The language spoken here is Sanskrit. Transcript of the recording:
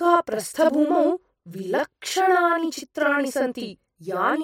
नाज़्काप्रस्थभूमौ विलक्षणानि चित्राणि सन्ति यानि